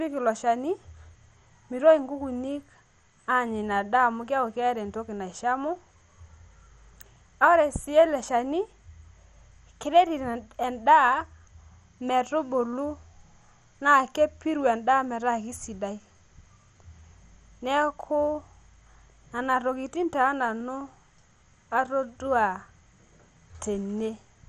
ilo shani, mitoki inkukuuni anya inadaa amu keku keeta entoki naishamu. Ore si ele shani, keret endaa metubulu naa kepiru endaa metaa kisidai. Neeku, nana tokiting taa nanu atodua tene.